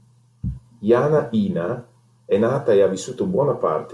Jana Ina è nata e ha vissuto buona parte